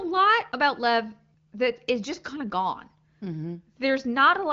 lot about Lev that is just kind of gone. Mm-hmm. There's not a